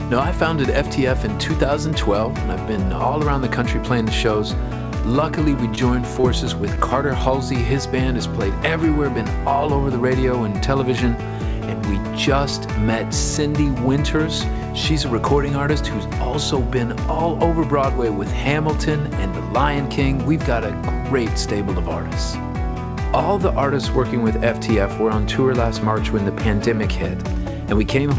No, I founded FTF in 2012 and I've been all around the country playing the shows. Luckily, we joined forces with Carter Halsey. His band has played everywhere, been all over the radio and television. And we just met Cindy Winters. She's a recording artist who's also been all over Broadway with Hamilton and The Lion King. We've got a great stable of artists. All the artists working with FTF were on tour last March when the pandemic hit and we came